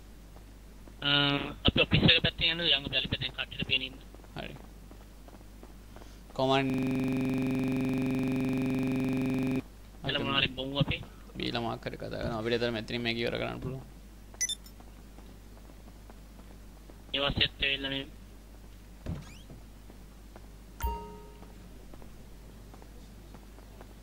අප ඔපිස පැත් යන යඟ බැලිපතෙන් කටට පෙනන්න හරි කොමන් බොම් අපේ බීලමාකර කතාර අපිට තර මෙතන මේ කියවර කරන්න පුළුව ඒවසෙත් වෙල්ලම